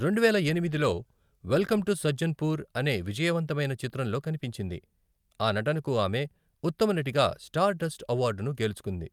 రెండువేల ఎనిమిదిలో welcome to Sajjanpur అనే విజయవంతమైన చిత్రంలో కనిపించింది, ఆ నటనకు ఆమె ఉత్తమ నటిగా స్టార్ డస్ట్ అవార్డును గెలుచుకుంది.